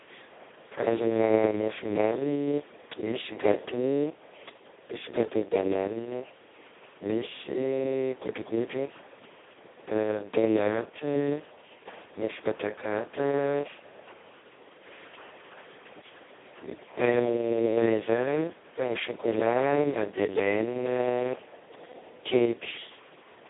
Karazagna mofomamy: misy gateau, misy gateau banane, misy godrogodro, donate, mofo katakata, pain au raisin, pain au chocolat, madeleina, cake.